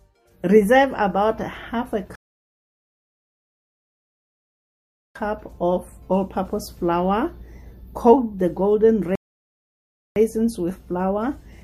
Reserve about half a cup of all purpose flour. Coat the golden raisins with flour,